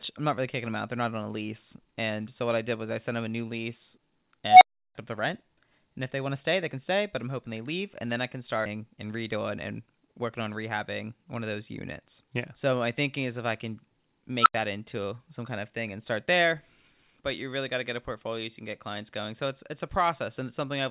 I'm not really kicking them out. They're not on a lease. And so what I did was I sent them a new lease up the rent. And if they want to stay, they can stay, but I'm hoping they leave. And then I can start designing and redoing and working on rehabbing one of those units. Yeah. So my thinking is if I can make that into some kind of thing and start there. But you really got to get a portfolio so you can get clients going. So it's it's a process, and it's something I've